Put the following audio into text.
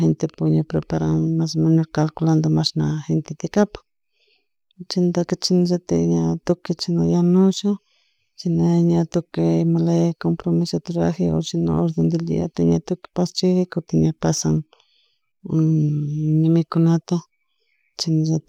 gentepak ña prepran mas o menos calculando mashna gentetek kapan chaymunta chasna llatik tukuy chasna yanusha shina ña tukuy imalaya compromisota rurakji o shina orden del diata ña tukuy pasachik kutin ña kutin pasan mikunata